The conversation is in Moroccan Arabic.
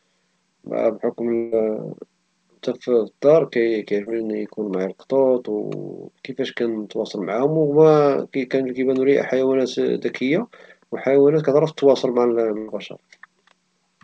بحكم- حتى في الدار كيعجبوني وكيفاش كنتواصل معهم، وكيبانولي حيوانات ذكية وكتعرف تواصل مع البشر